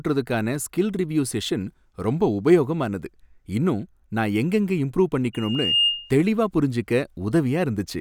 ஓட்டறதுக்கான skill review session ரொம்ப உபயோகமானது, இன்னும் நான் எங்கெங்க இம்ப்ரூவ் பண்ணிக்கனும்னு தெளிவா புரிஞ்சிக்க உதவியா இருந்துச்சி.